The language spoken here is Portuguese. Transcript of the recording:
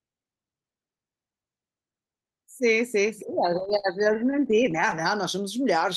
Sim, sim, sim. Às às vezes menti. Não, não, nós somos os melhores,